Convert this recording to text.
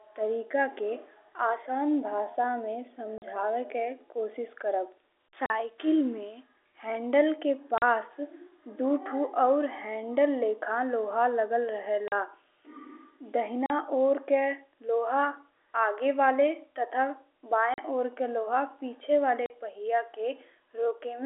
तरीका के आसान भाषा में समझावे के कोशिश करब। सायकिल में हैंडल के पास दू ठो और हैंडल लेखा लोहा लगल रहेला दाहिना ओर के लोहा आगे वाले तथा बायें ओर के लोहा पीछे वाले पहिया के रोके